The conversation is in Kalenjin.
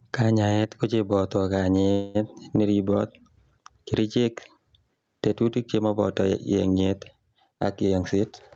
kanyaet kocheboto kanyet neribot, kerichek, tetutik chemoboto yenyet ak yengset